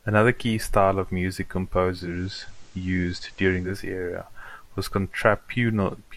Another key style of music composers used during this era was contrapuntal